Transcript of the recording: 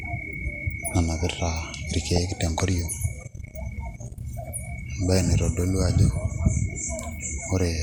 nanapita irkeek tenkoriong' embaye naitodolua ajo ore